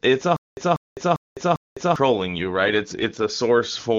it's a controlling you, right? It's it's a source